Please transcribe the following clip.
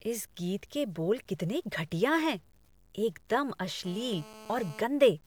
इस गीत के बोल मुझे कितने घटिया हैं। एकदम अश्लील और गंदे।